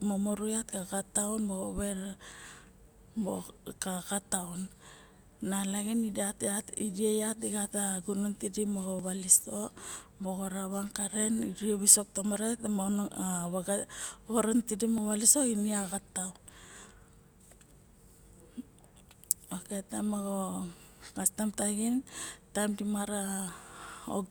momoru yatka xataun mo ver mo kat taun nalaxin idat yat ide gat a gunon tide, moxo valiso moxo ravang karen xirip a visok tomare di manong a vaga ma gunon tidi mo valiso ine xataun oke taem a kastam taxin dimara